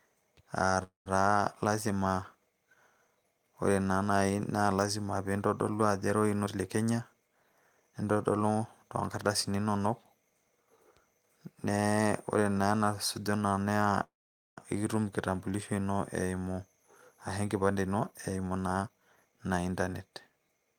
aataa lazima ore naa naaji na lazima piintodolu ajo ira oinoti le kenya nintodolu toonkardasini inonok nee ore naa enasuju ina naa ekitum kitambulisho ino eimu ashu enkipande ino eimu naa ina internet.